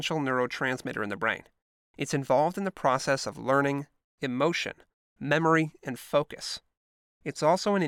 neurotransmitter in the brain. It's involved in the process of learning, emotion, memory, and focus. It's also an